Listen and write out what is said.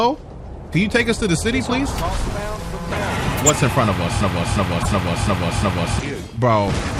so. Can you take us to the city, please? what's in front of us. due. Bro.